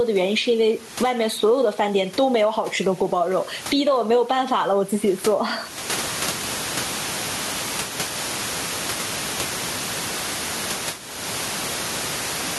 的原因是因为外面所有的饭店都没有好吃的锅包肉，逼得我没有办法了，我自己做。